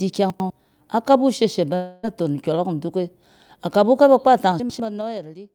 kyɛng ͻng. Akabu shesheb naton nkyͻrͻk nduk e akabu kyɛ ba kpatang shim ba nͻ yɛt ari,